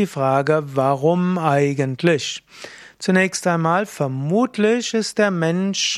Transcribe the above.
Frage, warum eigentlich? Zunächst einmal, vermutlich ist der Mensch